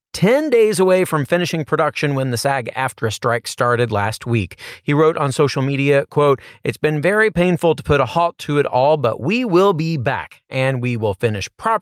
10 days away from finishing production when the SAG AFTRA strike started last week. He wrote on social media, quote, It's been very painful to put a halt to it all, but we will be back and we will finish